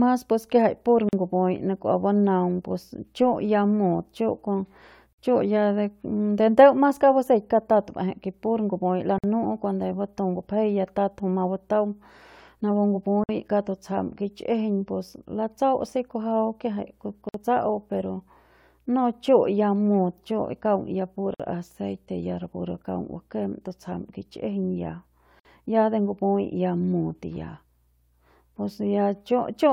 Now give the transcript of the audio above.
mas pus kiajai pu ngup'ui ne kua banaung pus chu' ya mut chu' kon chu' ya de ndeu mas kauk baseik katat ba'ejei ker pu ngup'ui lanu'u cuando bat'ei batu ngupjei ya tat jui ma bataung napu ngup'ui kaung tutsjam kich'ijiñ pus latsau si kujuau kiajai ku kutsa'au pero no chu' ya mut chu' kaung ya pur aceite ya rapu re kaung bakem tutsjam kich'ijiñ ya, ya de ngup'ui ya mut ya pus ya chu' chu'